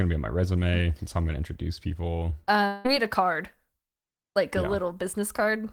gonna be on my resume. That's how I'm gonna introduce people. Um, need a card, like a yeah. little business card.